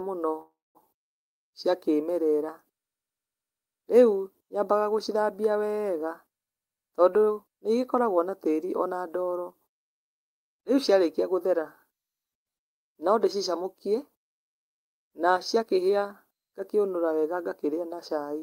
mũno cia kĩmerera. Rĩu nyambaga gũcithambia wega, tondũ nĩ ĩgĩkoragwo na tĩri ona ndoro. Rĩu ciarĩkia gũthera no nĩ cicamũkie na ciakĩhĩa ngakĩũnũra wega ngakĩrĩa na cai.